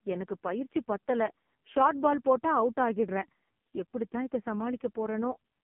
எனக்கு பயிற்சி பத்தல. ஷாட் பால் போட்டா அவுட் ஆகிட்றேன். எப்படித் தான் இத சமாளிக்கப் போறேனோ!